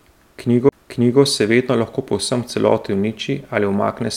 Knjigo se vedno lahko povsem v celoti uniči ali umakne